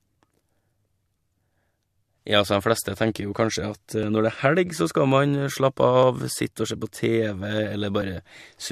Ja, så dem fleste tenker jo kanskje at når det er helg så skal man slappe av, sitte og se på TV eller bare sulle